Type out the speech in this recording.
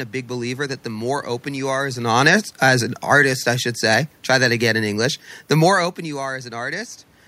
a big believer that the more open you are as an honest, as an artist, I should say, try that again in English, the more open you are as an artist,